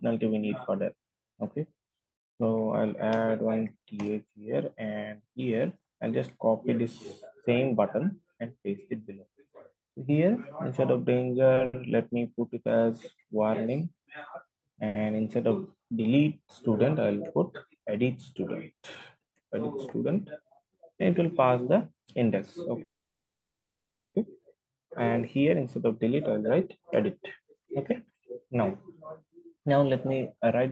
functionality we need for that. Okay. So I'll add one th here and here. I'll just copy this same button and paste it below. Here, instead of danger, let me put it as warning. And instead of delete student, I'll put edit student. Edit student. And it will pass the index. Okay and here instead of delete i'll write edit okay now now let me write